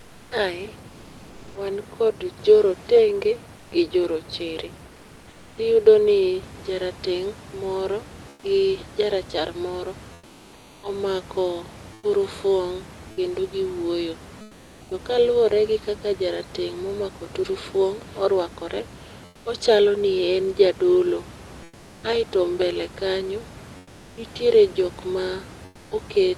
Kae wan kod joretenge gi rochere ti iyudo ni jarateng' moro gi jarachar moro omako tur fung kendo gi wuoyo. To kaluore gi kaka jarateng' ma omako turfuong orwakore, ochalo ni en jadolo. Aito e mbele kanyo nitiere jok ma oket